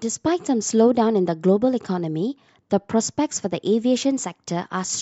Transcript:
despite some slowdown in the global economy the prospects for the aviation sector are